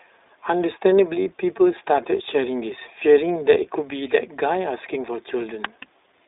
understandably people started sharing this fearing that IT could be that guy asking for children